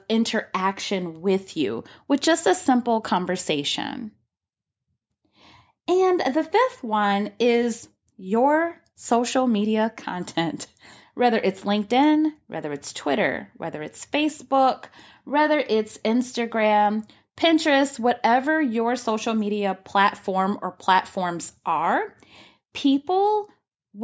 interaction with you with just a simple conversation? And the fifth one is your social media content, whether it's LinkedIn, whether it's Twitter, whether it's Facebook, whether it's Instagram, Pinterest, whatever your social media platform or platforms are, people